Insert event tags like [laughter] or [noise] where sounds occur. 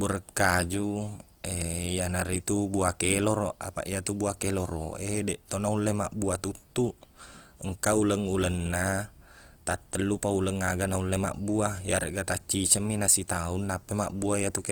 kaju [hesitation] iyana ritu bua keloroq apaq eyatu bua keloroq e deq to naulle maqbua tuttuq engka uleng-uleng na tattellupa uleng aga naulle maqbua iyareqga taqcicengmi nasitaung nappa mabbua iyatu